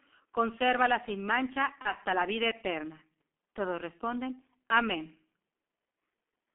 consérvala sin mancha hasta la vida eterna. Todos responden, Amén.